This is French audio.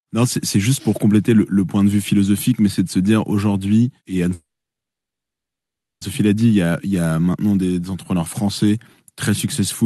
Non, c'est juste pour compléter le, point de vue philosophique, mais c'est de se dire aujourd'hui, et Anne-Sophie l'a dit, il y a, maintenant des, entrepreneurs français très successful